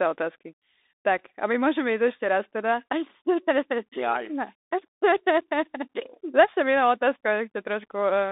sa otázky. Tak, a my môžeme ísť ešte raz teda. Nice. mi na otázku, nech ťa trošku uh,